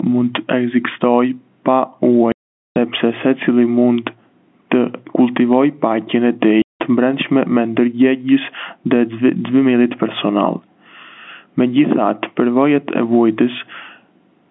mund të ekzistojë pa uajtë, sepse secili mund të kultivojë paqen e tij të brendshme me ndërgjegjes dhe zhvillimit personal. Megjithatë, përvojat e vuajtjes